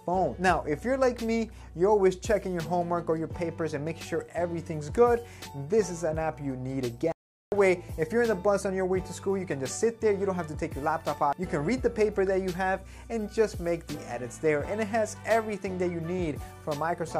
phone. Now, if you're like me, you're always checking your homework or your papers and making sure everything's good. This is an app you need to get. way, if you're in the bus on your way to school, you can just sit there. You don't have to take your laptop out. You can read the paper that you have and just make the edits there. And it has everything that you need from Microsoft.